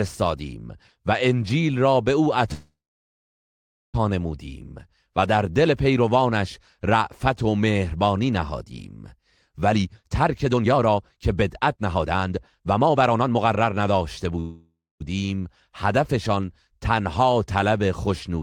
فرستادیم و انجیل را به او عطا نمودیم و در دل پیروانش رعفت و مهربانی نهادیم ولی ترک دنیا را که بدعت نهادند و ما بر آنان مقرر نداشته بودیم هدفشان تنها طلب خوشنودی